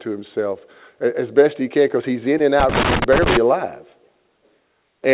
to himself as best he can because he's in and out because he's barely alive.